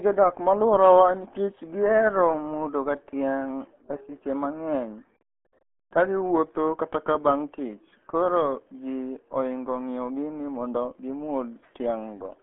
jodak malworawa nikech gihero muodogoga tiang' e seche mang'eny ka giwuotho kata ka bang' tich. Koro ji ohingo ng'iewo gini mondo gimuod tiang' go.